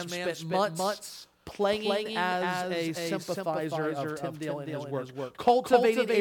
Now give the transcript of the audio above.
man spent months playing as a sympathizer of Tyndale in his work, cultivating